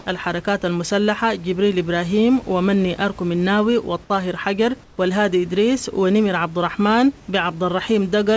الحركات المسلحة جبريل إبراهيم ومني أركم الناوي والطاهر حجر والهادي إدريس ونمر عبد الرحمن بعبد الرحيم دقلو